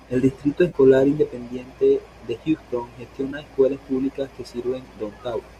El Distrito Escolar Independiente de Houston gestiona escuelas públicas que sirven Downtown.